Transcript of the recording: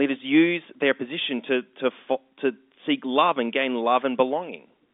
leaders use their position to, to, to seek love and gain love and belonging.